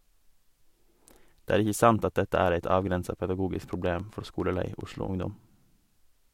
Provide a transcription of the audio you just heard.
Det er ikkje sant at dette er eit avgrensa pedagogisk problem for skolelei Oslo-ungdom.